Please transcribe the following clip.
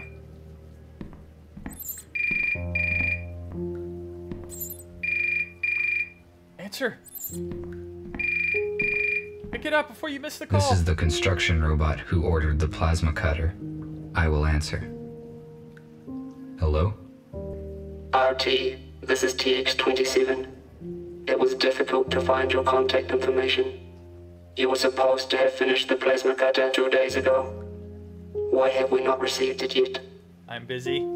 Answer. Pick it up before you miss the call. This is the construction robot who ordered the plasma cutter. I will answer. Hello? RT, this is TX27. It was difficult to find your contact information. You were supposed to have finished the plasma cutter two days ago. Why have we not received it yet? I'm busy.